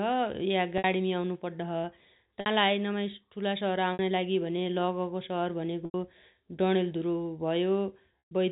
। या गाणीमी आउनुपड्डो छ । तालाहै नमाइ ठुला शहर आउनाइ लागि भने लगगो शहर भनेगो डडेल्धुरो भयो